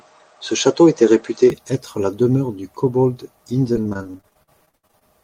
Ce château était réputé être la demeure du kobold Hinzelmann.